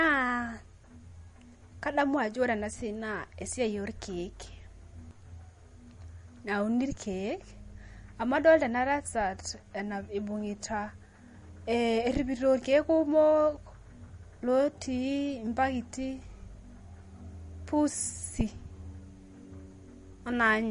kadamu ajo ore enasiai na esiai orkiek nauni irkiek amu adolta entasat einunguta eripito irkiek kumok otii mpaketi otii nkardasini pusi onaanyori